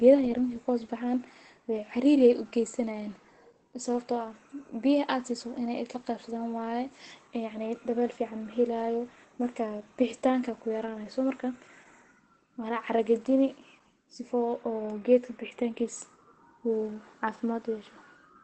Geedahay yar koobas baxaan ree xiriir u geysanayn. Isagoo biye aad si so inay ilaa ka fududeen waaye ee dabal fiican muuhi laayo marka bixitaanka ku yeeraan. Isu marka waa caragadini si fuu oo geedkan bixitaankii u caafimaad ayu yesho.